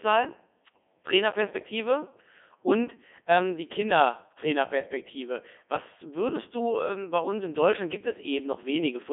futsal Trainerperspektive und ähm, die Kindertrainerperspektive. Was würdest du ähm, bei uns in Deutschland gibt es eben noch wenige